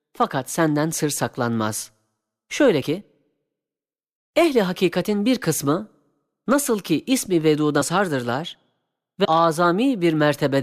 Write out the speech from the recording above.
fakat senden sır saklanmaz. Şöyle ki, ehli hakikatin bir kısmı nasıl ki ismi veduda mazhardırlar ve azami bir mertebede